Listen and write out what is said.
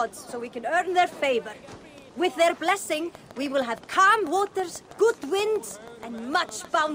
gods so we can earn their favor. With their blessing, we will have calm waters, good winds, and much